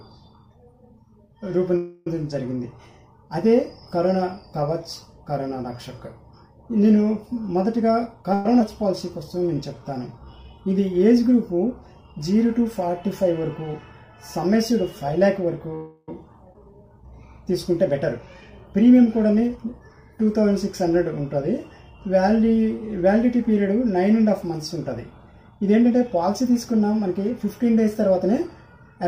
రూపొందించడం జరిగింది అదే కరోనా కవచ్ కరోనా రక్షక్ నేను మొదటిగా కరోనా కవచ్ పాలసీ కోసం నేను చెప్తాను ఇది age group zero to forty five వరకు సమస్యలు ఫైవ్ ల్యాక్ వరకు తీసుకుంటే బెటర్ ప్రీమియం కూడా టూ థౌజండ్ సిక్స్ హండ్రెడ్ ఉంటుంది validity validity period nine and half months ఉంటుంది ఇదేంటంటే పాలసీ తీసుకున్న మనకి ఫిఫ్టీన్ డేస్ తర్వాతనే